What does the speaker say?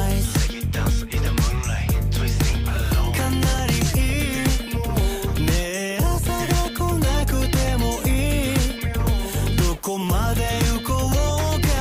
かなりいいねえ朝が来なくてもいいどこまで行こうか